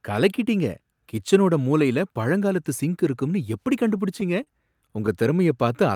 கலக்கிட்டீங்க! கிச்சனோட மூலைல பழங்காலத்து சிங்க் இருக்கும்னு எப்படி கண்டுபிடிச்சீங்க? உங்க திறமையை பார்த்து